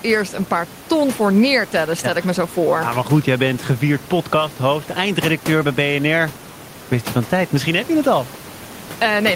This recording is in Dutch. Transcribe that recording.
eerst een paar ton voor neertellen, stel ik me zo voor. Ja, ah, maar goed, jij bent gevierd podcast, host, eindredacteur bij BNR. Kwestie van tijd. Misschien heb je het al. Eh, nee,